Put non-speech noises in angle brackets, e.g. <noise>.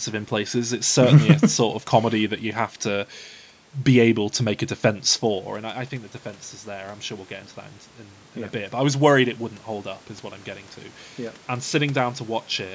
in places. It's certainly a <laughs> sort of comedy that you have to be able to make a defense for, and I, I think the defense is there. I'm sure we'll get into that in, in, in yeah. a bit, but I was worried it wouldn't hold up, is what I'm getting to. Yeah. And sitting down to watch it,